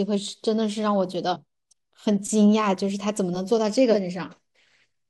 会是真的是让我觉得很惊讶，就是他怎么能做到这个份上？